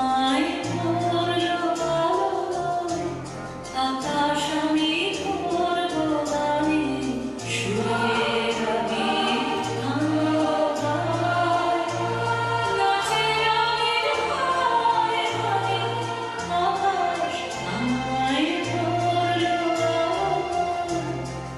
Santa